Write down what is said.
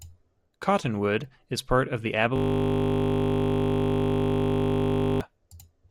Cottonwood is part of the Abilene,